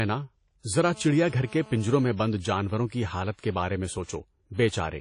نا، ذرا چڑیا گھر کے پنجروں میں بند جانوروں کی حالت کے بارے میں سوچو، بے چارے!